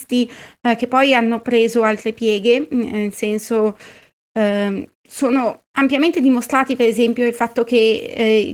eh, che poi hanno preso altre pieghe, nel senso eh, sono ampiamente dimostrati per esempio il fatto che eh,